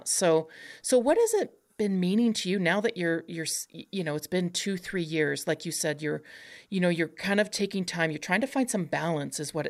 So, so what has it been meaning to you now that you're you're you know it's been two three years like you said you're you know you're kind of taking time you're trying to find some balance is what it